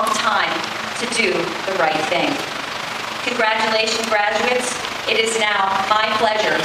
time to do the right thing. Congratulations, graduates. It is now my pleasure